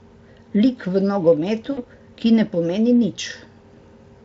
Lik v nogometu, ki ne pomeni nič.